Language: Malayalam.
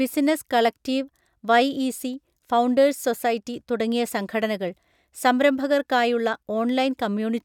Business collective, YEC, founders society തുടങ്ങിയ സംഘടനകൾ സംരംഭകർക്കായുള്ള ഓൺലൈൻ കമ്മ്യൂണിറ്റികളാണ്.